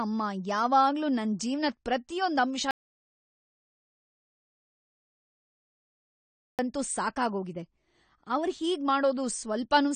ಅಮ್ಮ ಯಾವಾಗ್ಲೂ ನನ್ ಜೀವ್ನದ್ ಪ್ರತಿಯೊಂದ್ ಅಂಶನೂ ನಂಗಂತೂ ಸಾಕಾಗೋಗಿದೆ. ಅವ್ರ್‌ ಹೀಗ್‌ ಮಾಡೋದು ಸ್ವಲ್ಪನೂ